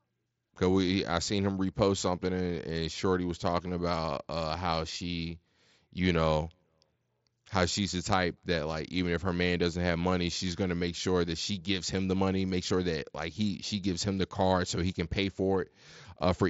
cause we I seen him repost something and, and Shorty was talking about uh, how she, you know, how she's the type that like even if her man doesn't have money, she's gonna make sure that she gives him the money, make sure that like he she gives him the card so he can pay for it. Uh, for